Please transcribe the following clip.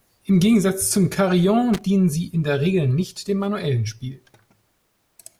Im Gegensatz zum Carillon dienen sie in der Regel nicht dem manuellen Spiel.